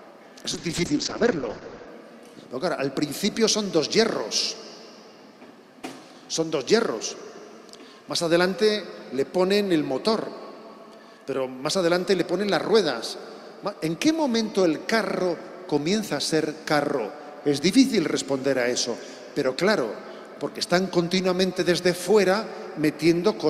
Eso es difícil saberlo. al principio son dos hierros. Son dos hierros. Más adelante le ponen el motor, pero más adelante le ponen las ruedas. ¿En qué momento el carro comienza a ser carro? Es difícil responder a eso, pero claro, porque están continuamente desde fuera metiendo